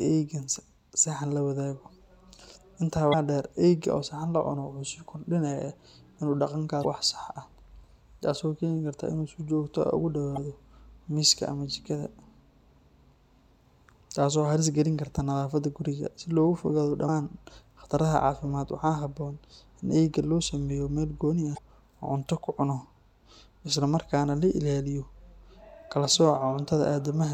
eyga saxan la wadaago. Intaa waxaa dheer, eyga oo saxan la cuno wuxuu sii kordhinayaa in uu dhaqankaasi wax sax ah, taasoo keeni karta in uu si joogto ah ugu dhowaado miiska ama jikada, taas oo halis gelin karta nadaafadda guriga. Si looga fogaado dhammaan khatarahan caafimaad, waxaa habboon in eyga loo sameeyo meel gooni oo uu cunto ku cuno, isla markaana la ilaaliyo kala sooca cuntada aadamaha